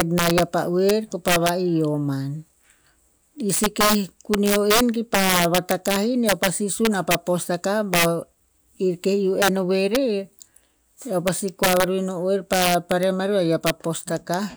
na yiah pa uer, kopa va ihio man. I sekeh kuneo en, kipa vatakah in eo pasi sun a pa postakah bah i keh iu en ovoe rer, eo pasi koa varu ino oer pa parem aru a yiah pa postakah